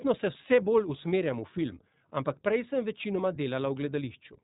se vse bolj usmerjam v film, ampak prej sem večinoma delala v gledališču.